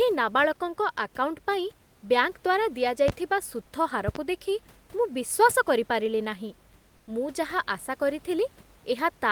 ନାବାଳକଙ୍କ ଆକାଉଣ୍ଟ ପାଇଁ ବ୍ୟାଙ୍କ ଦ୍ୱାରା ଦିଆଯାଇଥିବା ସୁଧ ହାରକୁ ଦେଖି ମୁଁ ବିଶ୍ୱାସ କରିପାରିଲି ନାହିଁ! ମୁଁ ଯାହା ଆଶା କରିଥିଲି ଏହା